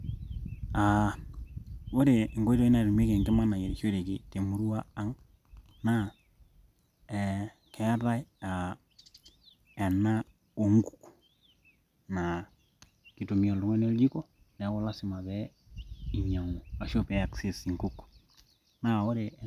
uh, ore inkoitoi naatumieki enkima nayierishoreki temurua ang naa eh keetae eh ena onkuk naa kitumia oltung'ani oljiko neeku lasima pee inyiang'u ashu piakses inkuk naa ore